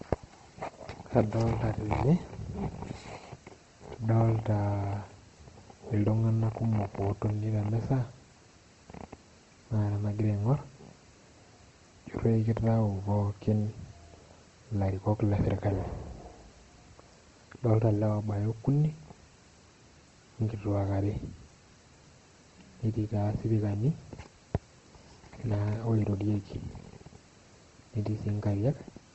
Adolta tenebadolta ltunganak kumok otoni temisa na ore tanagira aingor na kitau pookin ilarikok leserkali adolta lewa obaya okuni onkitiak uni netii sipikani na oirorieki na nerii si nkarak